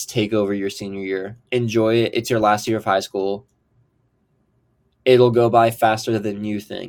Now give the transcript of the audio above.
take over your senior year. Enjoy it. It's your last year of high school. It'll go by faster than you think.